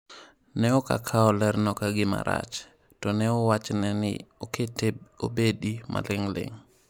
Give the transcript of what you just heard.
Ne ok okawo lerno ka gima rach, to ne owachne ni okete obedi maling'ling'.